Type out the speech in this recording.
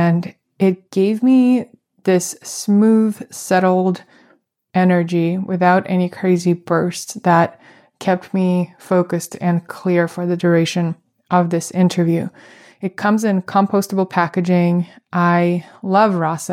And it gave me this smooth, settled, energy without any crazy burst that kept me focused and clear for the duration of this interview. It comes in compostable packaging. I love rasa,